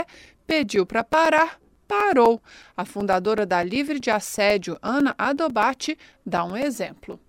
pediu para parar, parou. A fundadora da Livre de Assédio, Ana Adobati, dá um exemplo.